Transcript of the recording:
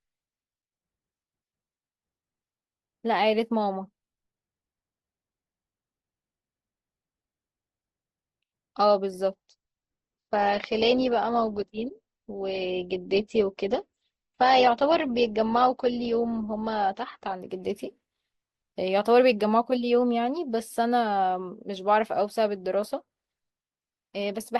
لا عيلة ماما اه بالظبط فخلاني بقى موجودين وجدتي وكده فيعتبر بيتجمعوا كل يوم هما تحت عند جدتي إيه، يعتبر بيتجمعوا كل يوم يعني بس انا مش بعرف اوي بسبب الدراسة إيه، بس